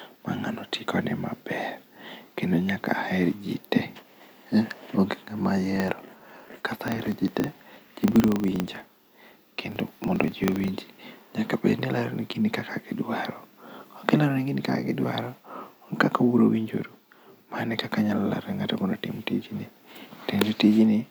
ma ng'ano ti kode maber kendo nyaka aher ji te. Ok ng'ama ayiero. Kasehero ji te, tibiro winja. Kendo mondo ji owinj nyaka bed ni ilero ne gini kaka gidwaro. Kok ilero ne gini kaka gidwaro onge kaka ubiro winjoru. Mano e kaka anyalo lero ne ng'ato mondo otim tijni. Tie ni tijni